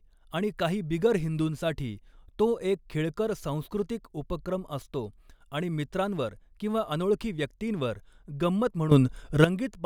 आणि काही बिगर हिंदूंसाठी, तो एक खेळकर सांस्कृतिक उपक्रम असतो आणि मित्रांवर किंवा अनोळखी व्यक्तींवर गंमत म्हणून रंगीत